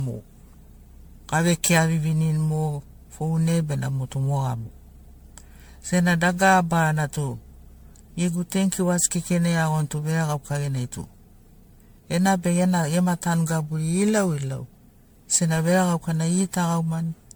avekea vivinini mo fon ai bena motu moga mogo sena dagara barana tu gegu tenkiu asi keikeina eagoni tu veregauka genai tu enabe ena gema tanu gaburi ilauilau sena veregaukana egitagaumani